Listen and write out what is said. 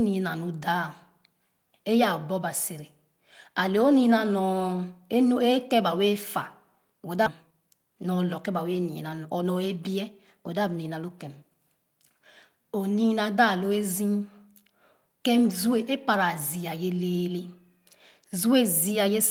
nii na nu daa e yaa bop ba sere ale o niina nyo e keln ba bee fa o da nyo lor ken ba wɛɛ niina nu or nyo abue o da niina lo ken o niina da lor zii ken zuɛa e para ziia ye lɛɛlɛ zuɛh ziia ye sa